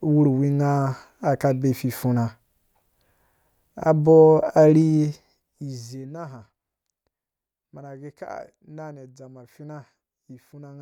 wurhewi nga ka bei ifipfuna abɔ ari izei nããha mãnã gɛ kai nã nɛ adzam afinã mi pfunã